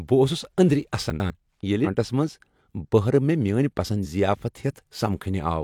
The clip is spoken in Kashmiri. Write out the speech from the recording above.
بہٕ اوس أنٛدری اسان ییٚلہ ریسٹورانٹس منٛز بحرٕ مےٚ میٛٲنۍ پسندیدٕ ضیافت ہٮ۪تھ سمکھٕنہ آو۔